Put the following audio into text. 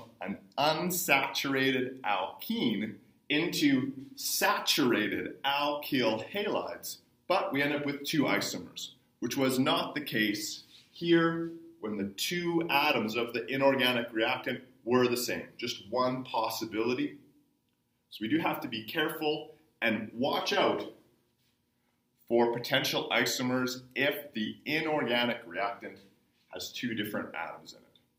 an unsaturated alkene into saturated alkyl halides, but we end up with two isomers, which was not the case here when the two atoms of the inorganic reactant were the same, just one possibility. So we do have to be careful and watch out for potential isomers if the inorganic reactant has two different atoms in it.